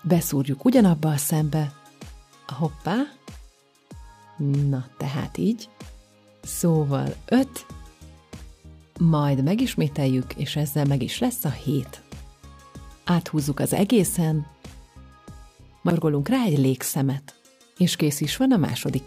beszúrjuk ugyanabba a szembe, hoppá, na tehát így, Szóval öt, majd megismételjük, és ezzel meg is lesz a hét. Áthúzzuk az egészen, majd horgolunk rá egy légszemet, és kész is van a második